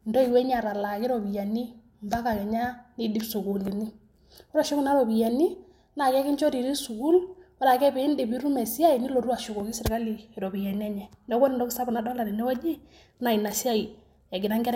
intoiwuo eenye atalaaki iropiyiani mbaka kenya neidip isukuulini. Oore oshi kuna ropiyiani naa ekinchori itii sukuul, oore aake peyie iidip nitum esiai nilotu ashukoki inkera iropiyiani eenye. Niaku oore entoki sapuk nadolta teene wueji naa iina siai egira inkera